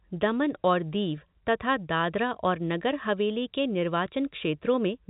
दमन और दीव तथा दादरा और नगर हवेली के निर्वाचन क्षेत्रों में